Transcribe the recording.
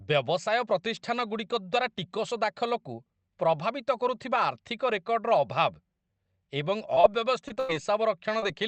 ବ୍ୟବସାୟ ପ୍ରତିଷ୍ଠାନଗୁଡ଼ିକ ଦ୍ୱାରା ଟିକସ୍ ଦାଖଲକୁ ପ୍ରଭାବିତ କରୁଥିବା ଆର୍ଥିକ ରେକର୍ଡର ଅଭାବ ଏବଂ ଅବ୍ୟବସ୍ଥିତ ହିସାବରକ୍ଷଣ ଦେଖିଲେ